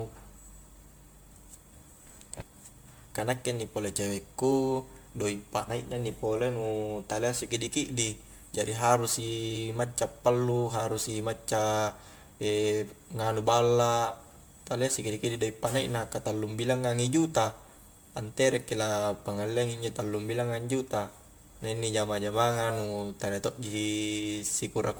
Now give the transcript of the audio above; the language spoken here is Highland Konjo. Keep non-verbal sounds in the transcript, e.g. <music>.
ka nakke inni pole cewekku doik panaik na inni pole nu talia sikiddi-kiddi jari harus i macca akpallu harus i macca <hesitation> nganu balla talia sikidi-kidi doik panaik na ka tallu' mblangngang i juta antere ki la pangalleang injo tallung bilangngang juta na inni jama-jamanga nu tania tokji sikura-kura